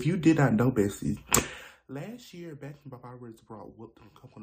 you did not know, Bessie, last year Bath and Body Works brought Whipped Coconut